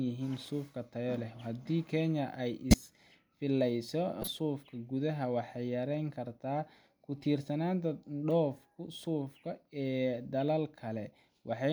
yihiin suuf tayo leh. Haddii Kenya ay iska filayso suufka gudaha, waxay yareyn kartaa ku tiirsanaanta dhoofka suufka ee dalal kale, waxayna